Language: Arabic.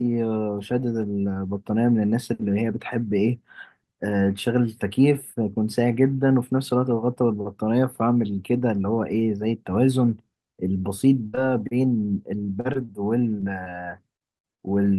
آه، شادد البطانية من الناس اللي هي بتحب ايه آه، تشغل التكييف يكون ساقع جدا وفي نفس الوقت بغطى بالبطانية فأعمل كده اللي هو ايه زي التوازن البسيط ده بين البرد وال... وال...